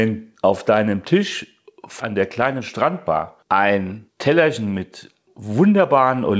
wenn auf deinem Tisch vor an der kleinen Strandbar ein Tellerchen mit wunderbaren